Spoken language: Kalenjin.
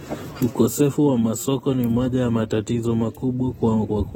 Ukosefu wa masoko ni moja ya matatizo makubwa kwa